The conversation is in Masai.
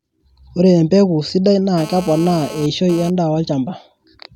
Ore empeku sidai naa kepoona eishoi endaa olchamba .